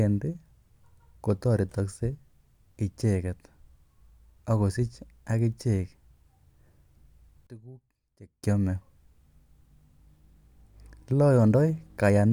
kowendi kotoretokse icheget ak kosich ak ichek tuguk che kyome. Ele oyondoi